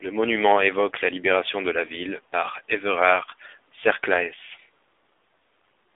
Le monument évoque la libération de la ville par Éverard t'Serclaes.